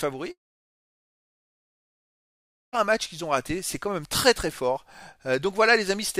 favoris, un match qu'ils ont raté, c'est quand même très très fort. Euh, donc voilà les amis, c'était